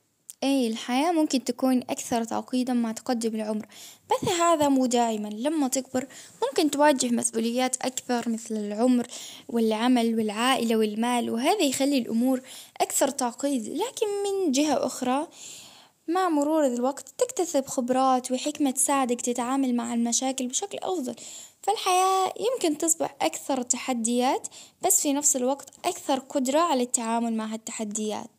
إي الحياة ممكن تكون أكثر تعقيدا مع تقدم العمر، بس هذا مو دائما لما تكبر ممكن تواجه مسؤوليات أكثر، مثل العمر والعمل، والعائلة ،والمال، وهذا يخلي الأمور أكثر تعقيد، لكن من جهة أخرى مع مرور الوقت تكتسب خبرات بحكمة تساعدك، تتعامل مع المشاكل بشكل أفضل، فالحياة يمكن تصبح أكثر تحديات، بس في نفس الوقت أكثر قدرة على التعامل مع هالتحديات.